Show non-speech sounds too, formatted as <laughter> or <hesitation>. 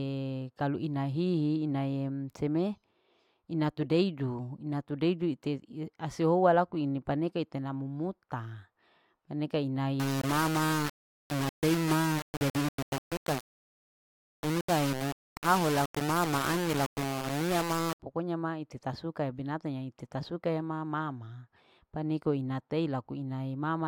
ye kalu ina hihi inae seme ina tudedu. ina tudedu ite asiowa laku ini panike ite namu muta. anike iyaa mama ina teima jadi ite ta suka ya panike <hesitation> haho laku mama anjing laku nia ma jadi lakunia ma pokonya ma ite tasuka ya binatang ite ta suka ya ma. mama paniko ina tei laku inae mama